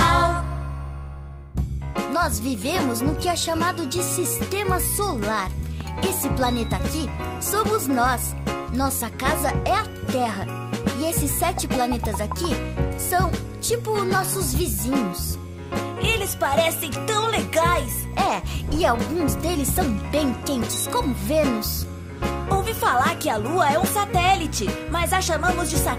Nós vivemos no que é chamado de sistema solar. Esse planeta aqui somos nós. Nossa casa é a Terra. E esses sete planetas aqui são tipo nossos vizinhos. Eles parecem tão legais! É, e alguns deles são bem quentes, como Vênus. Ouvi falar que a Lua é um satélite, mas a chamamos de